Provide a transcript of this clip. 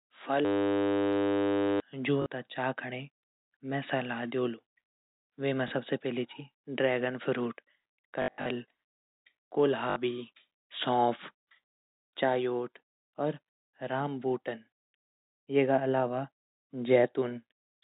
फल जू तै चाखणै मै सलाह दियोल वेमा सबसे पैली च ड्रैगन फ्रूट, कटहल, कोलाहबी, सौंफ, चायओट, अर रामबुटन। एक का अलावा जैतून